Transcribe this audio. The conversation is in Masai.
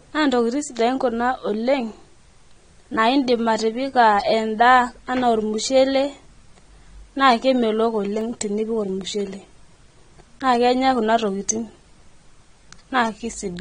na ntokitin sidain oleng naindim atipika enda ana ormushele na kemelok oleng tenipik ormushele na kenyae kuna tokitin na kisidain